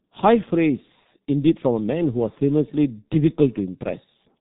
high praise indeed from a man who was famously difficult to impress